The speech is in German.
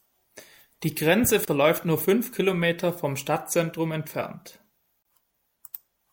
Die Grenze verläuft nur gut fünf Kilometer vom Stadtzentrum entfernt.